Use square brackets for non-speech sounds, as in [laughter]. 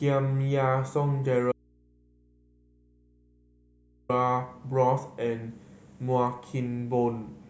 Giam Yean Song Gerald Chandra Bose and [unintelligible] Keng Boon [noise]